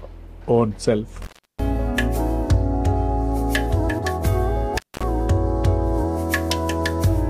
own self.